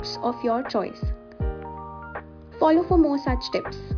of your choice. Follow for more such tips.